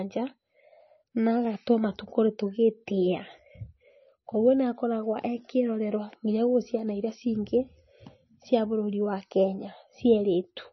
nja na agatũma tũkorwe tũgĩtĩa. Koguo nĩakoragwa e kĩrorerrwa nginya gwĩ ciana iria cingĩ cia bũrũri wa Kenya cia erĩtu.